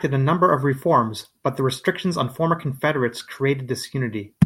a number of reforms, but the restrictions on former Confederates created disunity.